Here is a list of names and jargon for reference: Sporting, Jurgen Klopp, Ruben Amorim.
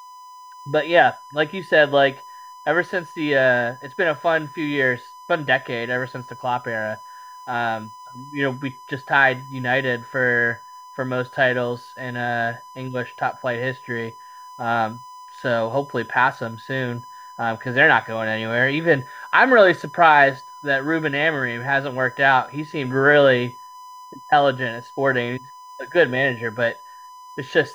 but yeah, like you said, like ever since the uh it's been a fun few years, fun decade ever since the Klopp era. Um, you know, we just tied United for for most titles in uh English top flight history. Um, so hopefully pass them soon. Um, because they're not going anywhere. Even I'm really surprised that Ruben Amorim hasn't worked out. He seemed really intelligent at Sporting, a good manager, but it's just